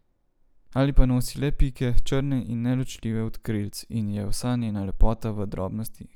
Ali pa nosi le pike, črne in neločljive od krilc, in je vsa njena lepota v drobnosti,